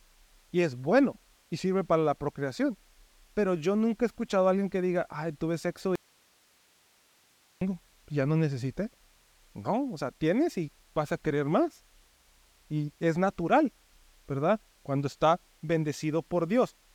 y es bueno y sirve para la procreación. Pero yo nunca he escuchado a alguien que diga, ay, tuve sexo tengo, ya no necesité. No, o sea, tienes y vas a querer más. Y es natural, ¿verdad? Cuando está bendecido por Dios.